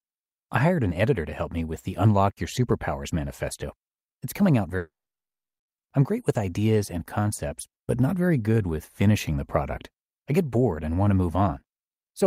I hired an editor to help me with the Unlock Your Superpowers manifesto. It's coming out very I'm great with ideas and concepts, but not very good with finishing the product. I get bored and want to move on. So